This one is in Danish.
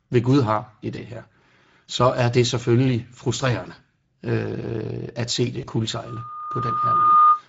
ved Gud har i det her, så er det selvfølgelig frustrerende øh, at se det kuldsejle på den her måde.